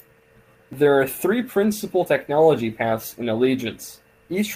There are three principle technology paths in Allegiance, each